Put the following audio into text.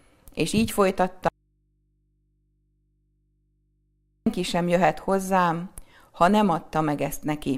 És így folytatta, senki sem jöhet hozzám, ha nem adta meg ezt neki